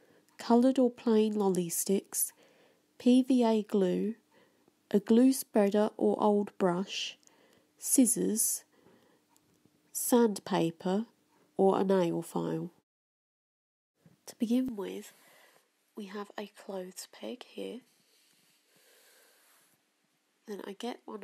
coloured or plain lolly sticks, PVA glue, a glue spreader or old brush, scissors, sandpaper or a nail file. To begin with we have a clothes peg here then I get one